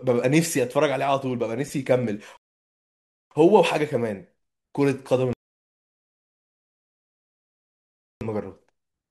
ببقى نفسي اتفرج عليه على طول ببقى نفسي يكمل هو وحاجه كمان كره قدم المجرات